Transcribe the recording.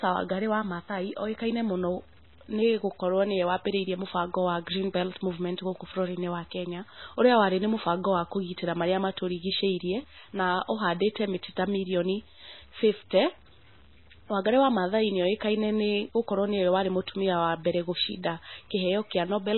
Wangarĩ wa Maathai oĩkaine muno nĩ gũkorwo nĩ we wambĩrĩirie mũbango wa Green Belt Movement gũkũ bũrũri-inĩ wa Kenya, ũrĩa warĩ nĩ mũbango wa kũgitĩra marĩa matũrigicĩirie, na ũhandĩte mĩtĩ ta mirioni fifty. Wangarĩ wa Maathai nĩ oĩkaine nĩ gũkorwo nĩwe warĩ mũtumia wa mbere gũcinda kĩheo gĩa Nobel